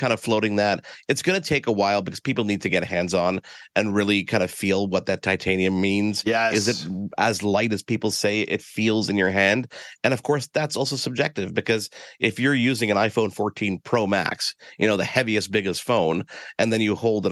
kind of floating that. It's going to take a while because people need to get hands-on and really kind of feel what that titanium means. Yes, Is it as light as people say it feels in your hand. And of course, that's also subjective because if you're using an iPhone 14 Pro Max, you know, the heaviest, biggest phone, and then you hold an